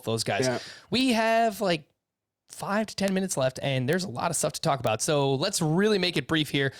those guys. Yeah. We have like five to 10 minutes left, and there's a lot of stuff to talk about. So let's really make it brief here.